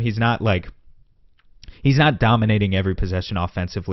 he's not like He's not dominating every possession offensively